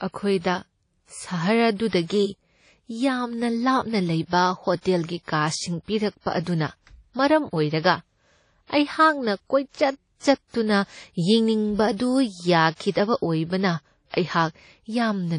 ꯑꯈꯣꯏꯗ ꯁꯍꯔ ꯑꯗꯨꯗꯒꯤ ꯌꯥꯝꯅ ꯂꯥꯞꯅ ꯂꯩꯕ ꯍꯣꯇꯦꯜꯒꯤ ꯀꯥꯁꯤꯡ ꯄꯤꯔꯛꯄ ꯑꯗꯨꯅ ꯃꯔꯝ ꯑꯣꯏꯔꯒ ꯑꯩꯍꯥꯛꯅ ꯀꯣꯏꯆꯠ ꯆꯠꯇꯨꯅ ꯌꯦꯡꯅꯤꯡꯕ ꯑꯗꯨ ꯌꯥꯈꯤꯗꯕ ꯑꯣꯏꯕꯅ ꯑꯩꯍꯥꯛ ꯌꯥꯝꯅ